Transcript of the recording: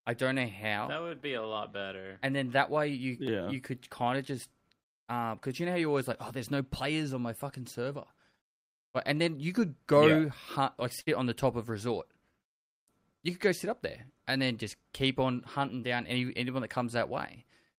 I don't know how. That would be a lot better. And then that way you yeah. you could kind of just because uh, you know how you're always like, oh, there's no players on my fucking server, but and then you could go yeah. hunt, like sit on the top of resort. You could go sit up there and then just keep on hunting down any anyone that comes that way.